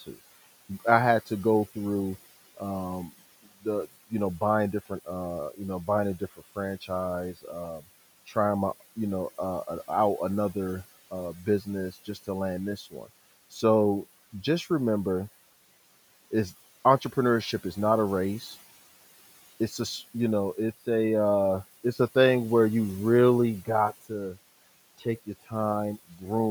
to. I had to go through um, the you know buying different uh you know buying a different franchise um trying my you know uh, uh out another uh business just to land this one so just remember is entrepreneurship is not a race it's just you know it's a uh it's a thing where you really got to take your time groom